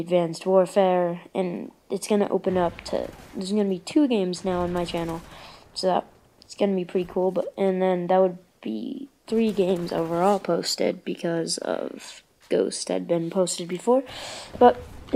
Advanced Warfare, and it's going to open up to, there's going to be two games now on my channel, so that, it's going to be pretty cool, but, and then that would be three games overall posted because of Ghost had been posted before. But